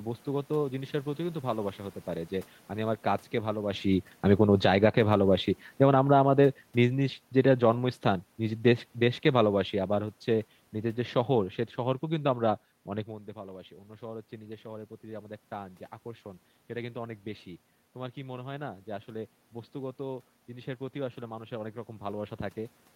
বস্তুগত জিনিসের প্রতি কিন্তু ভালোবাসা হতে পারে যে আমি আমার কাজকে ভালোবাসি আমি কোনো জায়গাকে ভালোবাসি যেমন আমরা আমাদের নিজ নিজ যেটা জন্মস্থান নিজ দেশ দেশকে ভালোবাসি আবার হচ্ছে নিজের যে শহর সে শহরকেও কিন্তু আমরা অনেক মন দিয়ে ভালোবাসি অন্য শহর হচ্ছে নিজের শহরের প্রতি যে আমাদের টান যে আকর্ষণ সেটা কিন্তু অনেক বেশি তোমার কি মনে হয় না যে আসলে বস্তুগত জিনিসের প্রতিও আসলে মানুষের অনেক রকম ভালোবাসা থাকে